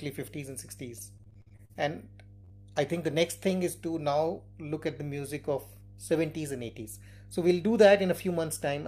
50s and 60s. And I think the next thing is to now look at the music of 70s and 80s. So we'll do that in a few months' time.